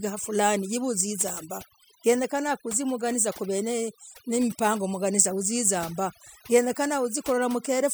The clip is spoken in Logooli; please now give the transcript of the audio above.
uzizambah, ngenyekanangah uzie mganisa uzizambah! Ngenyekanah uzie kukorah mker